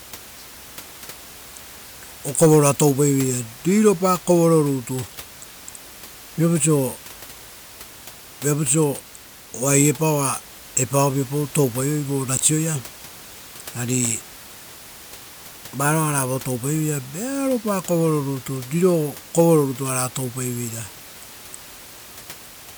okovoroa toupaiveira, riropa kovoro rutu. Viapau oisio oaiepao oa viapau toupai vo rasioia, ari varao oara vo toupaiveira, vearopa kovoro rutu oara toupaiveira